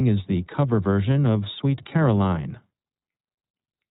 is the cover version of Sweet Caroline.